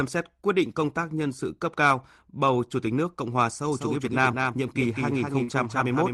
xét quyết định công tác nhân sự cấp cao bầu Chủ tịch nước Cộng hòa xã hội chủ nghĩa Việt Nam nhiệm kỳ